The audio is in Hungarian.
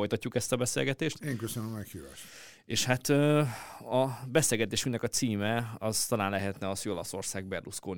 folytatjuk ezt a beszélgetést. Én köszönöm a meghívást. És hát a beszélgetésünknek a címe az talán lehetne az, hogy Olaszország Berlusconi